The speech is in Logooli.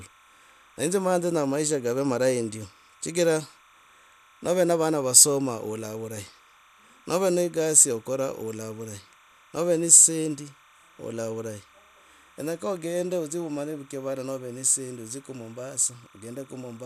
Inze maa nzenyaa maisha kave marahi ndio chigira nove na vana vasoma oula vurahi nova ne egasi yokora oula vurahi nove ne dzisendi oula vulahi. Kenyaka ogenda odzie omanye kivara nove ne dzisendi, odzieku mombasa, ogondeko mombasa